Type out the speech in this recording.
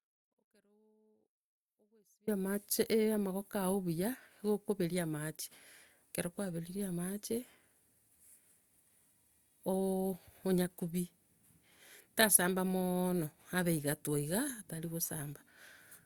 amache- e- amaboko ago buya, nigo okoberia amache, ekero kwaberirie amache, o- onyakubie, tasamba mooono, abe igwatwa iga, atarigosamba,